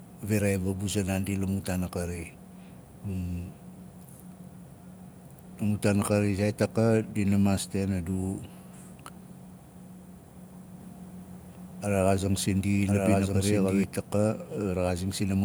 Viraai fabuza naandi la mu taan akari a mun taan a kari zaait a ka dina maa ten a du a rexaazng sindia ila bina xait ka a rexaazing sina